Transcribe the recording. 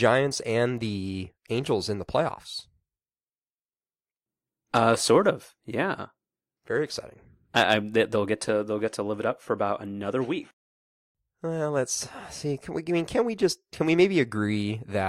Giants and the Angels in the playoffs. Uh, sort of. Yeah. Very exciting. I, I, they'll get to they'll get to live it up for about another week. Well, let's see. Can we? I mean, can we just can we maybe agree that